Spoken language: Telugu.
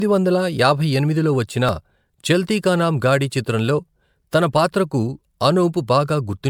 వందల యాభై ఎనిమిదిలో వచ్చిన 'చల్తీ కా నామ్ గాడి' చిత్రంలో తన పాత్రకు అనూప్ బాగా